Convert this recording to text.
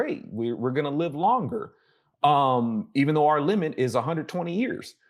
great. We're, we're gonna live longer, um, even though our limit is 120 years.